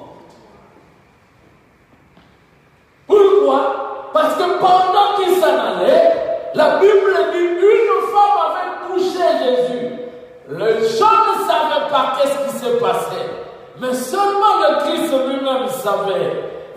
morte. Pourquoi Parce que pendant qu'il s'en allait, la Bible dit une femme avait touché Jésus. Les gens ne savaient pas qu'est-ce qui s'est passé mais seulement le Christ lui-même savait.